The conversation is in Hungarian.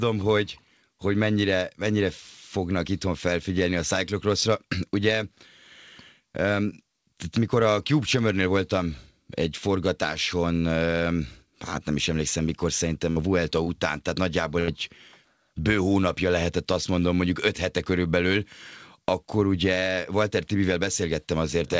tudom, hogy hogy mennyire, mennyire fognak itthon felfigyelni a cyclocrossra. Ugye, tehát mikor a Cube Chamber-nél voltam egy forgatáson, hát nem is emlékszem mikor, szerintem a Vuelta után, tehát nagyjából egy bő hónapja lehetett, azt mondom, mondjuk öt hete körülbelül, akkor ugye Walter Tibivel beszélgettem azért